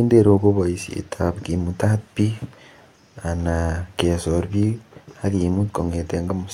ireyu ko boisiet ab kimutat biik ana kesor biik ak kimut kong'eten komosta